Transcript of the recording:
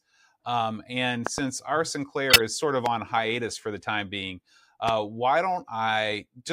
Um, and since R. Sinclair is sort of on hiatus for the time being, uh, why don't I